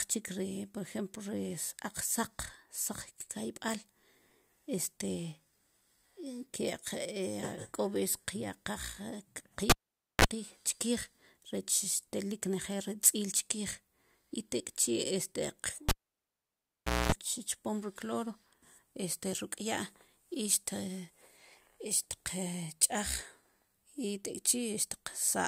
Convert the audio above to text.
chik ri por ejemplo ri s-aaq saq kkayb'aal este ke'q k'o bes qyaqaj ki' chqij chkiij rech telik nejel ri tz'iil chkiij i tek' chi este chpom ri cloro este ruk' ya' i xte xtqch'aj i tek' chi' te qsaa'